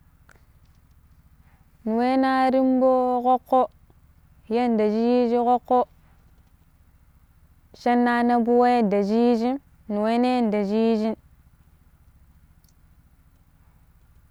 ni wena an rimɓo ƙoƙƙo yadda shi yiji ƙoƙƙo shinna naɓu wa yadda shi yijim ni we na yadda shi yijin